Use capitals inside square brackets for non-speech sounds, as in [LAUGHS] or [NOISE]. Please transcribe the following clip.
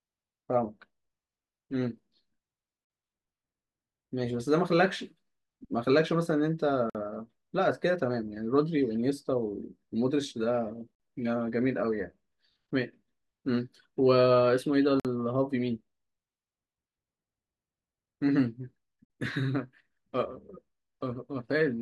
فاهمك امم ماشي بس ده ما خلاكش ما خلاكش مثلا ان انت لا كده تمام يعني رودري وانيستا ومودريتش ده ده جميل قوي يعني ماشي. امم واسمه ايه ده الهافي مين [LAUGHS] آه، آه، ما فيهاش